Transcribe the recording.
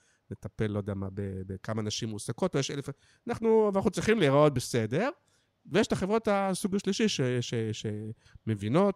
נטפל, לא יודע מה, בכמה נשים מועסקות, או יש אלף... אנחנו, אנחנו צריכים להיראות בסדר, ויש את החברות הסוג השלישי ש, ש, שמבינות